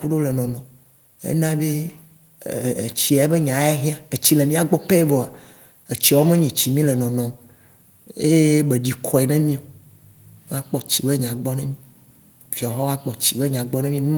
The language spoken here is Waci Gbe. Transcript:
ɖo le nonom. Ye na be, etsia ya be nya ya hiã. Etsi le mìagbɔ pɛ vɔa, etsiawo me nye tsi mì le nono o, ye be ɖi kɔɛ ne mì o. Woakpɔ tsi be nya gbɔ ne mì. Fiɔhawo akpɔ etsi be nya gbɔ ne mì.